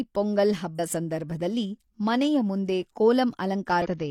ಪೊಂಗಲ್ ಹಬ್ಬದ ಸಂದರ್ಭದಲ್ಲಿ ಮನೆಯ ಮುಂದೆ ಕೋಲಮ್ ಅಲಂಕಾರಗಳನ್ನು ಮಾಡಲಾಗುತ್ತದೆ.